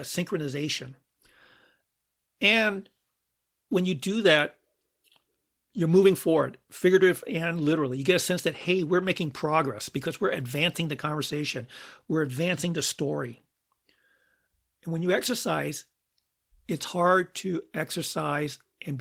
synchronization. And when you do that, you're moving forward, figurative and literally. You get a sense that, hey, we're making progress because we're advancing the conversation, we're advancing the story. And when you exercise, it's hard to exercise and